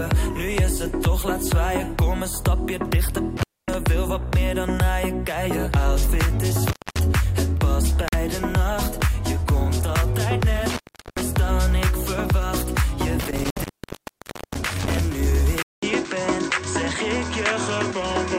nu is het toch laat zwaaien Kom een stapje dichter me, wil wat meer dan naar je kijken outfit is het past bij de nacht Je komt altijd net anders dan ik verwacht Je en nu ik hier ben Zeg ik je gewoon wat